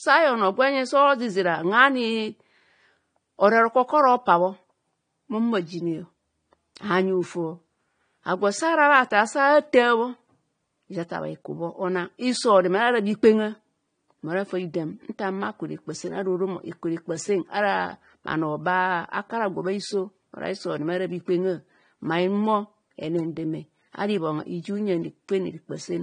Sa ayenv onoo gwenyene si oro ozizira haani onoo a roko okura opa bho bho humo aginee anyi hotoo agwo sara bhatha sa ahaana bhi hitha tha bhr hikubho onang hiso oremene ara bhikpenga mora fa bhidam nta ahumo aku rekpasen ara orom ọ bhaku rekpasen ara bhanoo ba aku ara agwo bhikpengi ma bhi homone henendeme ara ibongha iji huyang kwen rekpa seno